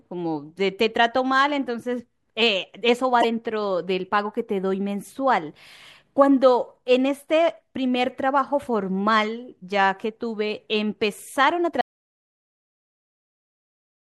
como de, te trato mal, entonces eh, eso va dentro del pago que te doy mensual. Cuando en este primer trabajo formal ya que tuve, empezaron a